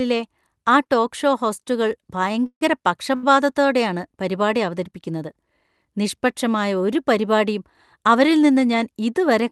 ആ talk show ഹോസ്റ്റുകൾ ഭയങ്കര പക്ഷപാതത്തോടെയാണ് പരിപാടി അവതരിപ്പിക്കുന്നത്; നിഷ്‌പക്ഷമായ ഒരു പരിപാടിയും അവരിൽ നിന്ന് ഞാൻ ഇതുവരെ